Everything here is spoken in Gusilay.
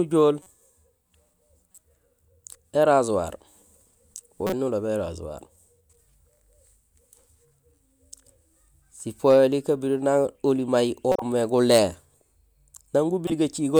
Nujool; é rasoir, oli nulobé é rasoir; sipayoli kabiring nang oli may oomé gulé; nang gubil gacigoli;